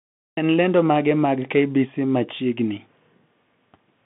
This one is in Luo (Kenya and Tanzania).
en lendo mage mag k.b.c machiegni